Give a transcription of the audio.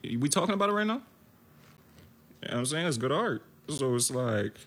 we talking about it right now? You know I'm saying? It's good art. So it's like